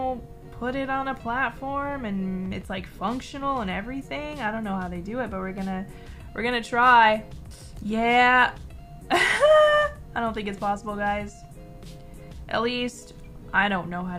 put it on a platform and it's like functional and everything. I don't know how they do it, but we're gonna we're gonna try. Yeah. I don't think it's possible, guys. At least I don't know how